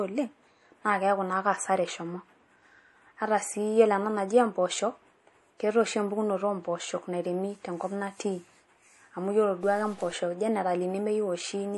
oleng, naa keeku naake hasara eshomo. Ata sii yiolo ena naji mpoosho keetae oshi empukunoto oo mpoosho nairemi tenkop natii, amu yiolo duake mpoosho generally nemeyieu oshi